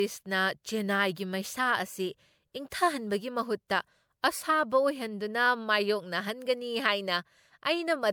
ꯐ꯭ꯔꯤꯖꯅ ꯆꯦꯟꯅꯥꯏꯒꯤ ꯃꯩꯁꯥ ꯑꯁꯤ ꯏꯪꯊꯍꯟꯕꯒꯤ ꯃꯍꯨꯠꯇ ꯑꯁꯥꯕ ꯑꯣꯏꯍꯟꯗꯨꯅ ꯃꯥꯌꯣꯛꯅꯍꯟꯒꯅꯤ ꯍꯥꯏꯅ ꯑꯩꯅ